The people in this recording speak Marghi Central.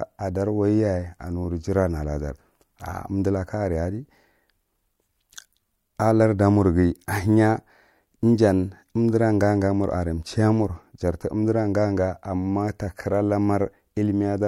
adar waiya anure jiran aladar ‘ar’ umdi laka aran allarda marghi ahenya ijan umdira gage mar are chiya mur, jar tiumdira gaga wamma takara lamar illimi